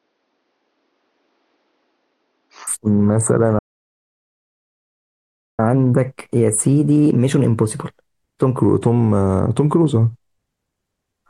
مثلا عندك يا سيدي ميشن امبوسيبل توم كرو توم آه، توم كروز اه.